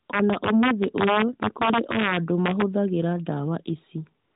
Ona ũmũthĩ ũyũ nĩ kũrĩ o andũ mahũthagĩra ndawa ici,